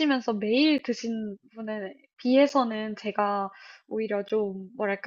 하시면서 매일 드신 분에 비해서는 제가 오히려 좀, 뭐랄까요.